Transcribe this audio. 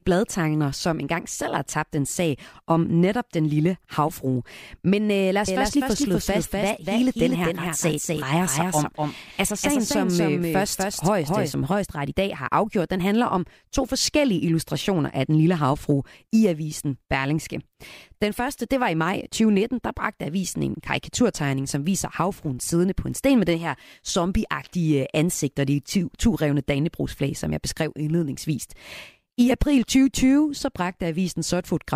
bladtegner, som engang selv har tabt en sag om netop den lille havfru. Men øh, lad os først lige få slået fast, hvad hele den her retssag drejer sig om. Altså sagen, som øh, først højeste, som højesteret i dag har afgjort, den handler om to forskellige illustrationer af den lille havfru i avisen Berlingske. Den første, det var i maj 2019, der bragte avisen en karikaturtegning, som viser havfruen siddende på en sten med den her zombieagtige øh, ansigt og de turevne dannebrugsflag, som jeg beskrev indledningsvis. I april 2020 så bragte avisen så et